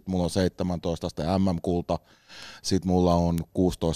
sitten mulla on 17 asteen MM-kulta, sitten mulla on 16